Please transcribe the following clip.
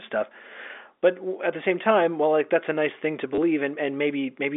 of stuff. But at the same time, well, like that's a nice thing to believe, and, and maybe maybe